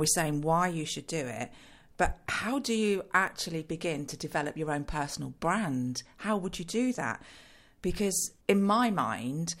we're saying why you should do it, but how do you actually begin to develop your own personal brand? How would you do that? Because in my mind,